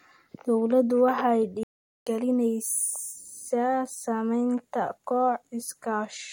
Dawladdu waxay dhiirigelinaysaa samaynta kooxaha